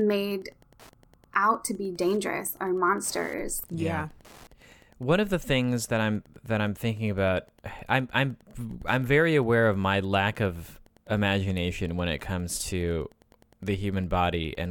made out to be dangerous or monsters. Yeah. One of the things that I'm that I'm thinking about, I'm I'm I'm very aware of my lack of imagination when it comes to the human body and